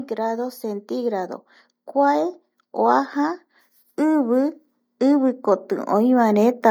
grado centígrado kuae oaja ivi ivikoti oi varetape